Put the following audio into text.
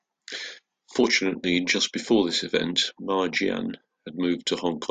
Fortunately, just before this event, Ma Jian had moved to Hong